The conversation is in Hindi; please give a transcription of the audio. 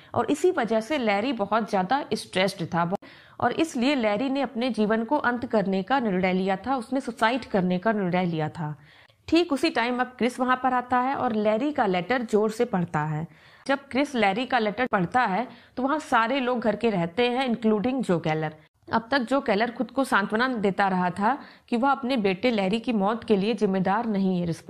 और इसी वजह से लैरी बहुत ज़्यादा स्ट्रेस्ड था और इसलिए लैरी ने अपने जीवन को अंत करने का निर्णय लिया था उसने सुसाइड करने का निर्णय लिया था ठीक उसी टाइम अब क्रिस वहां पर आता है और लैरी का लेटर जोर से पढ़ता है जब क्रिस लैरी का लेटर पढ़ता है तो वहां सारे लोग घर के रहते हैं इंक्लूडिंग जो गैलर अब तक जो कैलर खुद को सांत्वना देता रहा था कि वह अपने बेटे लहरी की मौत के लिए जिम्मेदार नहीं है